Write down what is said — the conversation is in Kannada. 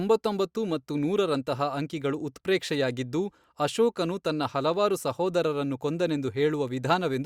ತೊಂಬತ್ತೊಂಬತ್ತು ಮತ್ತು ನೂರರಂತಹ ಅಂಕಿಗಳು ಉತ್ಪ್ರೇಕ್ಷೆಯಾಗಿದ್ದು, ಅಶೋಕನು ತನ್ನ ಹಲವಾರು ಸಹೋದರರನ್ನು ಕೊಂದನೆಂದು ಹೇಳುವ ವಿಧಾನವೆಂದು